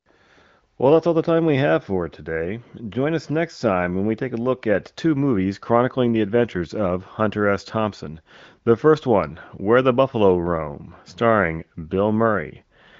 Well, that's all the time we have for today. Join us next time when we take a look at two movies chronicling the adventures of Hunter S. Thompson. The first one, Where the Buffalo Roam, starring Bill Murray,